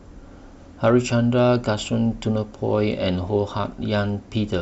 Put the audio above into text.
Harichandra Gaston Dutronquoy and Ho Hak Ean Peter